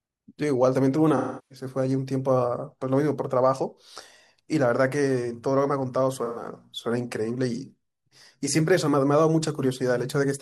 yo igual, también tuve una fue allí un tiempo, a- pues lo mismo, por trabajo. Y la verdad que todo lo que me ha contado suena, suena increíble y, y siempre eso me, ha me ha dado mucha curiosidad. El hecho de que esté